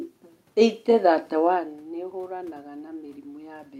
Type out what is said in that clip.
8031 nĩ ũhũranaga na mĩrimũ ya